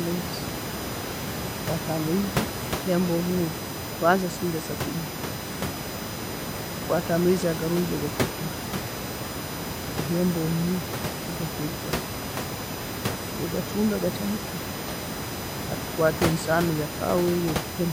amaizi, kwaita amaizi, hemba omuro, banza osinge esofuliiya, okwatta amaizi agarungi ogatekemu, ohembe omuro, ogatekeho, ogachumbe gachamuke. Hati kwata ensaano ya'kaawa eyo ogitemu,